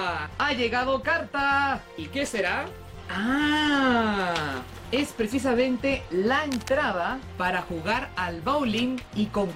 Ha llegado carta. ¿Y qué será? ¡Ah! Es precisamente la entrada para jugar al bowling y con